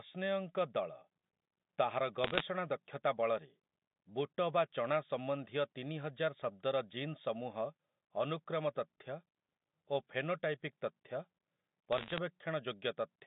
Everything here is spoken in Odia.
ବାର୍ଷ୍ଣେୟଙ୍କ ଦଳ, ତାହାର ଗବେଷଣା ଦକ୍ଷତା ବଳରେ, ବୁଟ ବା ଚଣା ସମ୍ବନ୍ଧୀୟ ତିନିହଜାର ଶବ୍ଦର ଜିନ୍‌ସମୂହ ଅନୁକ୍ରମ ତଥ୍ୟ ଓ ଫେନୋଟାଇପିକ୍ ତଥ୍ୟ, ପର୍ଯ୍ୟବେକ୍ଷଣ ଯୋଗ୍ୟ ତଥ୍ୟ,